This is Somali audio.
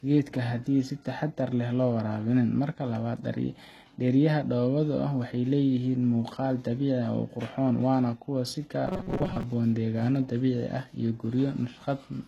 geedka haddii aan si taxaddar leh loo waraabin. Marka labaad, dheryaha dhoobada ah waxay leeyihiin muuqaal dabiici ah oo qurxoon, waana kuwo si gaar ah ugu habboon deegaanno dabiici ah ama guryo leh naqshad